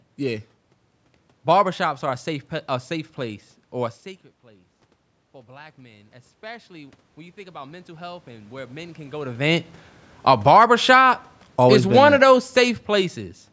Yeah. Barbershops are a safe a safe place or a sacred place for black men, especially when you think about mental health and where men can go to vent. A barbershop Always is one of those safe places.